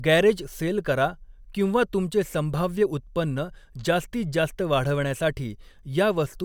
garage sale करा किंवा तुमचे संभाव्य उत्पन्न जास्तीत जास्त वाढवण्यासाठी या वस्तू